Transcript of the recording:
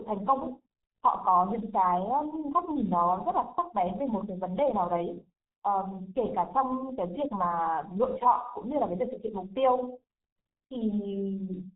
thành công ấy họ có những cái góc nhìn nó rất là sắc bén về một cái vấn đề nào đấy Ờ, kể cả trong cái việc mà lựa chọn cũng như là cái việc thực hiện mục tiêu thì